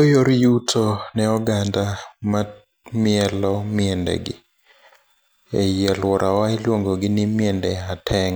yor yuto ne oganda ma mielo miendegi, ei aluorawa, iluongogi ni miende ateng'a,